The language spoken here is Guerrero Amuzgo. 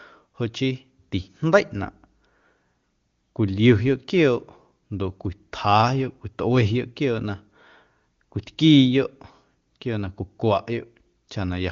joꞌ chii tijndeiꞌnaꞌ cwiliuyoꞌ quiooꞌ ndoꞌ cwitjaayoꞌ, cwitꞌueyoꞌ quiooꞌ na cwitquiiyoꞌ, quiooꞌ na cwicwaꞌyoꞌ chaꞌ na ya